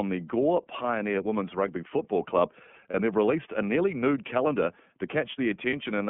the Gore Pioneer Women's Rugby Football Club, and they've released a nearly nude calendar to catch the attention, and